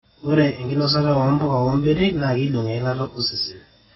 ore enkinosata oo mpuka oo mbenek naa kedong eilata osesen